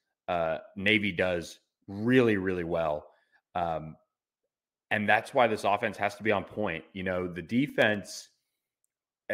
uh, Navy does really, really well. Um, and that's why this offense has to be on point. You know, the defense,